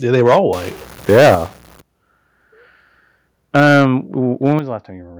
Yeah, they were all white. Yeah. Um, when was the last time you remember